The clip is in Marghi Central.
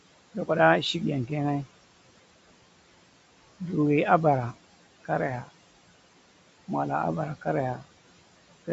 gidu kwaɗa shik yanke’ ngyae duri aɓura kare ha mola abura kare ha gira